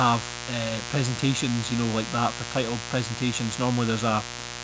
have uh, presentations, you know, like that for title presentations. Normally there's a